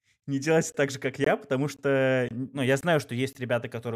не делайте так же, как я, потому что, ну, я знаю, что есть ребята, которые